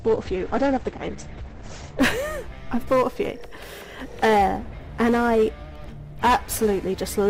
bought a few. I don't have the games. I've bought a few. Uh, and I absolutely just